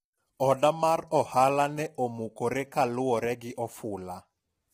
oda mar ohala ne omukore kaluwore gi ofula